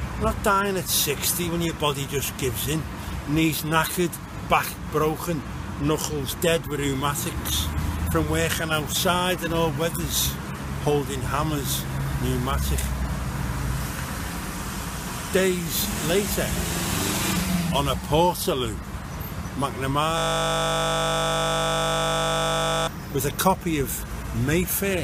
not dying at 60 when your body just gives in, knees knackered, back broken, knuckles dead with rheumatics from working outside in all weathers holding hammers pneumatic. Days later, on a Portaloo, MacNamara with a copy of Mayfair